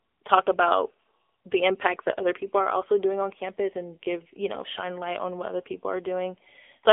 talk about the impacts that other people are also doing on campus and give you know shine light on what other people are doing. So